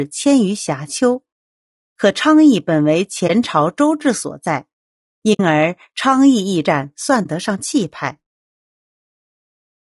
迁于峡丘，可昌邑本为前朝州治所在，因而昌邑驿站算得上气派。